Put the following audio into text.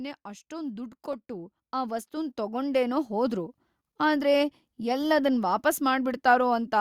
ಅಷ್ಟೊಂದ್‌ ದುಡ್ಡ್‌ ಕೊಟ್ಟು ಆ ವಸ್ತುನ್‌ ತಗೊಂಡೇನೋ ಹೋದ್ರು ಆದ್ರೆ ಎಲ್ಲ್‌ ಅದನ್‌ ವಾಪಸ್‌ ಮಾಡ್ಬಿಡ್ತಾರೋ ಅಂತ